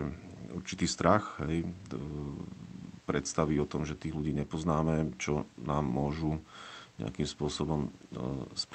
určitý strach, hej, e, predstavy o tom, že tých ľudí nepoznáme, čo nám môžu nejakým spôsobom e,